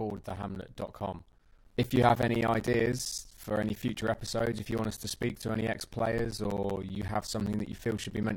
forwardthehamlet.com. If you have any ideas for any future episodes, if you want us to speak to any ex players or you have something that you feel should be